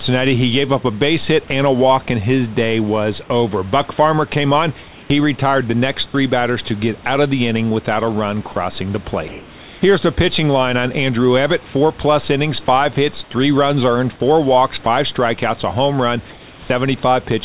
Cincinnati. He gave up a base hit and a walk, and his day was over. Buck Farmer came on. He retired the next three batters to get out of the inning without a run crossing the plate. Here's the pitching line on Andrew Abbott four plus innings, five hits, three runs earned, four walks, five strikeouts, a home run, 75 pitches,